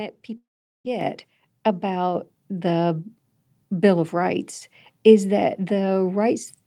that people forget about the Bill of Rights is that the rights